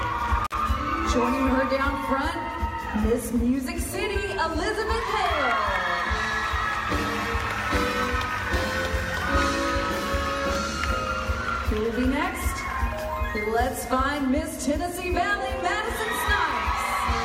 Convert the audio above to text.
Joining her down front, Miss Music City, Elizabeth Hale. Who will be next? Let's find Miss Tennessee Valley, Madison